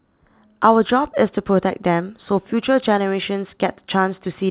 our job is to protect them so future generations get the chance to see